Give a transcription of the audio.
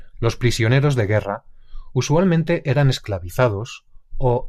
Los prisioneros de guerra usualmente eran esclavizados o